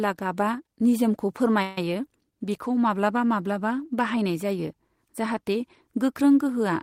गाबआ निजोमखौ फोरमायो बिखौ माब्लाबा माब्लाबा बाहायनाय जायो जाहाथे गोख्रों गोहोआ